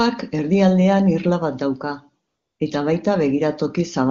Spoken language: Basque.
erdialdean irla bat dauka, eta baita begiratoki